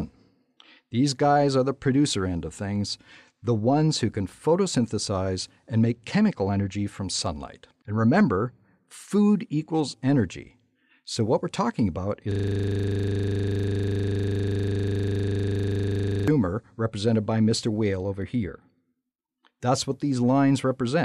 These guys are the producer end of things the ones who can photosynthesize and make chemical energy from sunlight. And remember, food equals energy. So, what we're talking about is consumer, represented by Mr. Whale over here. That's what these lines represent.